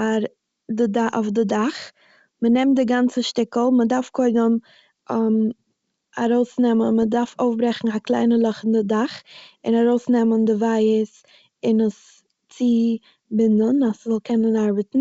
פאר די- אויף די דאך. מ'נעמט די גאנצע שטיקל, מ'דארף קודם ארויסנעמען, מ'דארף אויפברעכן א קליינע לאך אין די דאך, און ארויסנעמען די ווייערס און עס צובינדן אז ס'זאל קענען ארבעטן